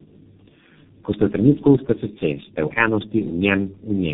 Ko ste v trenutku, ste srce, ste v enosti, v njem, v njej.